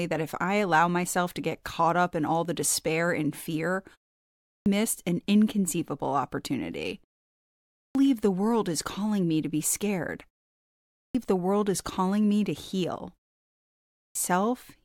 that if I allow myself to get caught up in all the despair and fear, missed an inconceivable opportunity believe the world is calling me to be scared. believe the world is calling me to heal. Heal myself,